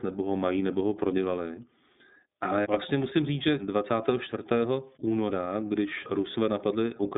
nebo ho mají, nebo ho prodělali. Ale vlastně musím říct, že 24. února, když Rusové napadli